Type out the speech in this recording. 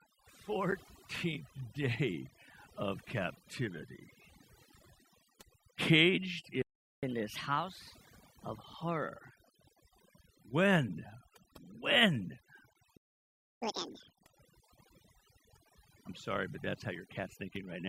14th day of captivity, caged in this house of horror. When, when will it end? I'm sorry, but that's how your cat's thinking right